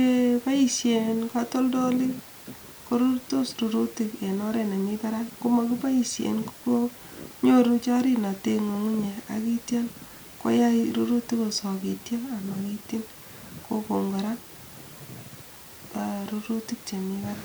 Ngepoishie katoldolik korurtos minutik eng oret nemi barak komakipoishien konyoru chorirnatet ngungunyek akityo koyai rurutik kosakityo akityo kokon kora rurutik chemi barak.